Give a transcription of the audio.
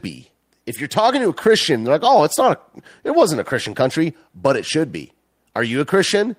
be. If you're talking to a Christian, they're like, "Oh, it's not. A, it wasn't a Christian country, but it should be." Are you a Christian?